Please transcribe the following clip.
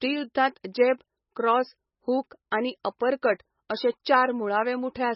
मुष्टियुध्दांत jab, cross, hook आनी uppercut अशे चार मुळावे मुठे